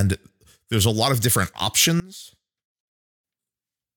there's a lot of different options